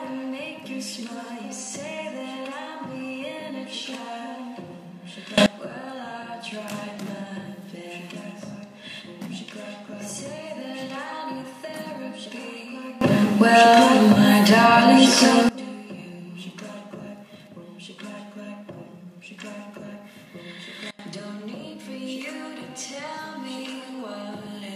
to make you smile, you say that I'm being a child. Well, I tried my best. Say she clack, clack, boom, she clack, clack, boom, she clack. Don't need for you to tell me what